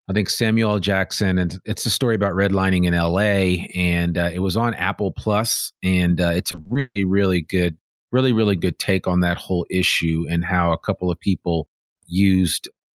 I think Samuel Jackson, and it's a story about redlining in L.A. and uh, it was on Apple Plus, and uh, it's a really, really good, really, really good take on that whole issue and how a couple of people used.